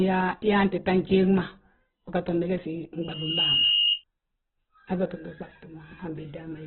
yaanti ta jéeŋ ma, biga to megesi nɓabim bàa ma, ha be bingi ɓabti mo han bindan megesi